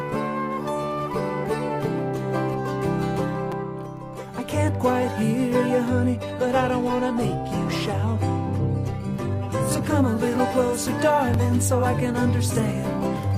I can't quite hear you, honey, but I don't wanna make you shout. So come a little closer, darling, so I can understand